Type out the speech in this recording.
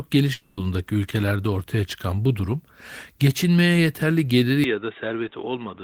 gelişme yolundaki ülkelerde ortaya çıkan bu durum, geçinmeye yeterli geliri ya da serveti olmadığı halde